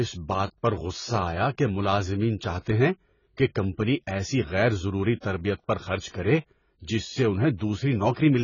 اس بات پر غصہ آیا کہ ملازمین چاہتے ہیں کہ کمپنی ایسی غیر ضروری تربیت پر خرچ کرے جس سے انہیں دوسری نوکری مل